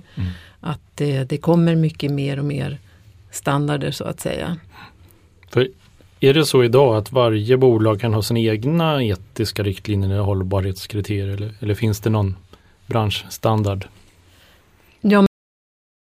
Mm. Att det, det kommer mycket mer och mer standarder så att säga. För är det så idag att varje bolag kan ha sina egna etiska riktlinjer eller hållbarhetskriterier eller, eller finns det någon branschstandard? Ja, men